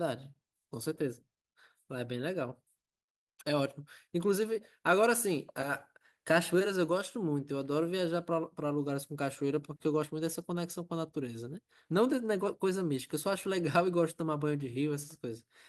verdade. Com certeza. Lá é bem legal. É ótimo. Inclusive, agora sim, a- cachoeiras eu gosto muito. Eu adoro viajar para lugares com cachoeira porque eu gosto muito dessa conexão com a natureza, né? Não de nego- coisa mística, eu só acho legal e gosto de tomar banho de rio, essas coisas.